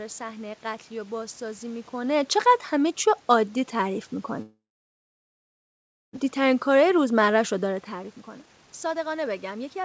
صحنه قتلی و بازسازی میکنه چقدر همه چی عادی تعریف میکنه عادی ترین کارهای روزمرهش رو داره تعریف میکنه صادقانه بگم یکی